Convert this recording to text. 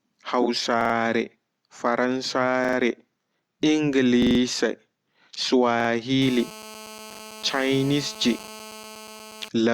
hausaare faransaare engise swahili chinieses ge